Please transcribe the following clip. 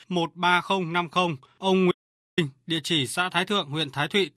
29D13050. Ông Nguyễn Linh, địa chỉ xã Thái Thượng, huyện Thái Thụy,